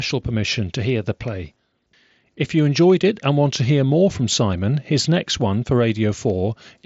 permission to hear the play. If you enjoyed it and want to hear more from Simon, his next one for Radio 4